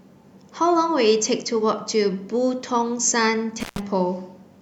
how long will it take to walk to Boo Tong San Temple